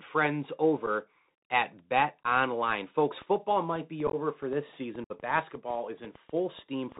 friends over at Bet Online. Folks, football might be over for this season, but basketball is in full steam for